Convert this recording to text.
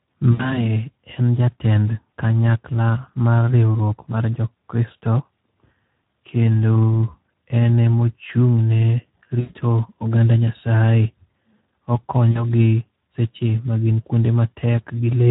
en jatend kanyakla mar riwruok mar jokristo. Kendo ene mochung' ne rito oganda Nyasaye. Okonyogi seche magin kuonde matek gi